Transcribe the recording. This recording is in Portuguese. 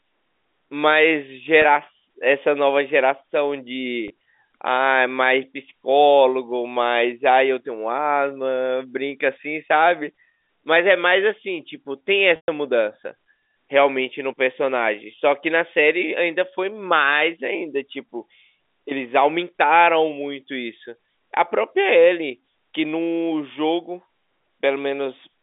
mais gera essa nova geração de ah, mais psicólogo, mais ah, eu tenho asma, brinca assim, sabe? Mas é mais assim, tipo, tem essa mudança realmente no personagem. Só que na série ainda foi mais ainda, tipo, eles aumentaram muito isso. A própria Ellie, que no jogo, pelo menos